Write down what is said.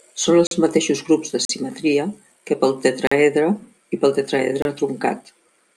Són els mateixos grups de simetria que pel tetràedre i pel tetràedre truncat.